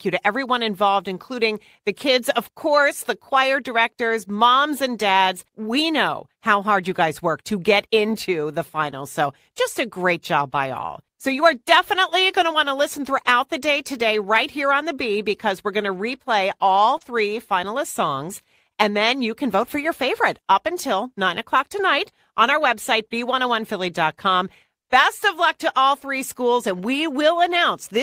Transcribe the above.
you to everyone involved, including the kids, of course, the choir directors, moms, and dads. We know how hard you guys work to get into the finals. So just a great job by all. So you are definitely going to want to listen throughout the day today, right here on the B, because we're going to replay all three finalist songs. And then you can vote for your favorite up until 9 o'clock tonight on our website, b101philly.com. Best of luck to all three schools, and we will announce this